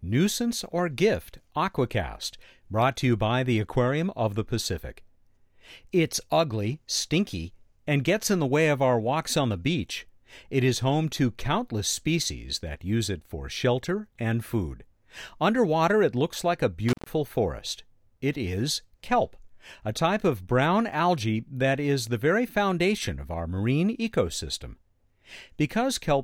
Nuisance or Gift Aquacast, brought to you by the Aquarium of the Pacific. It's ugly, stinky, and gets in the way of our walks on the beach. It is home to countless species that use it for shelter and food. Underwater, it looks like a beautiful forest. It is kelp, a type of brown algae that is the very foundation of our marine ecosystem. Because kelp